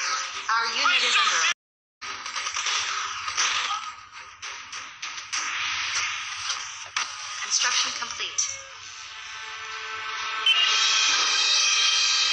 Our unit is under Construction complete.